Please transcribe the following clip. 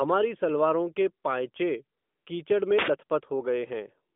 हमारी सलवारों के पांयचे, कीचड में लथपथ हो गए हैं